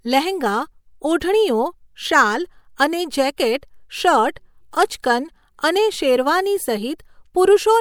લહેંગા, ઓઢણીઓ, શાલ અને જેકેટ, શર્ટ, અચકન અને શેરવાની સહિત પુરુષોના